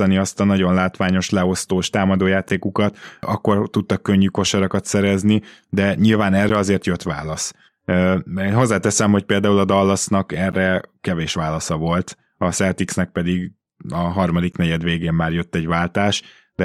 azt a nagyon látványos leosztós támadójátékukat, akkor tudtak könnyű kosarakat szerezni, de nyilván erre azért jött válasz. Én hozzáteszem, hogy például a Dallasnak erre kevés válasza volt, a Celticsnek pedig a harmadik negyed végén már jött egy váltás,